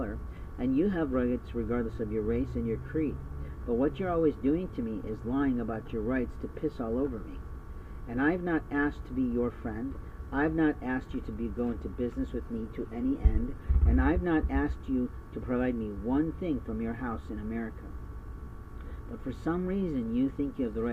and you have rights regardless of your race and your creed. But what you're always doing to me is lying about your rights to piss all over me. And I've not asked to be your friend. I've not asked you to be going to business with me to any end, and I've not asked you to provide me one thing from your house in America. But for some reason, you think you have the